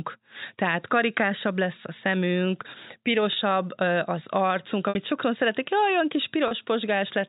Tehát karikásabb lesz a szemünk, pirosabb az arcunk, amit sokan szeretik, jaj, olyan kis piros posgás lett,